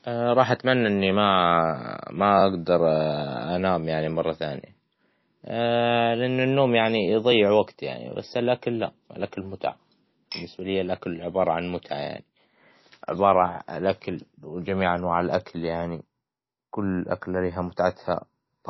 راح اتمني اني ما، ما اقدر أنام يعني مرة ثانية، لأن النوم يعني يظيع الوقت، بس الاكل لا، الاكل متعة, بالنسبة ليا الأكل عبارة عن متعة يعني، عبارة، الاكل جميع انواع الأكل يعني، كل أكلة لها متعتها،